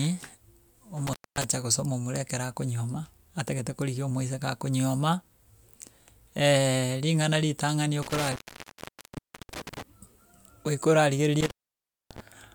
omosacha gose omomura ekere akonyioma, atagete korigia omoiseke akonyioma ring'ana ritang'ani goika orarigereria